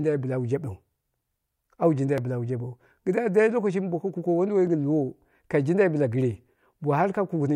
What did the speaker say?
jindai bɨlau jaɓeu, au jindai bɨlau jaɓeu kɨdda dai lokacin mɨ bo kuke wonduwoi ko lowo kai jindai bɨla kɨye, bo har ka kukuni